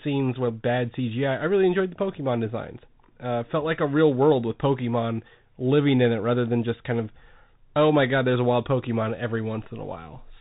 scenes with bad CGI. I really enjoyed the Pokemon designs. Uh, felt like a real world with Pokemon living in it rather than just kind of oh my god, there's a wild Pokemon every once in a while.